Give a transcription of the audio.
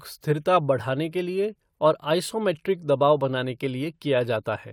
स्थिरता बढ़ाने के लिए और आइसोमेट्रिक दबाव बनाने के लिए किया जाता है।